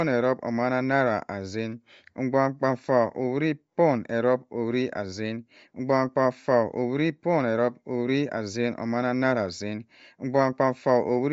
erop omanna naira asin, abgabha kpa afa owit po erop owit asin, abgubha afa owit po erop owit asin omanna naira asin, abgubha kpa afa owit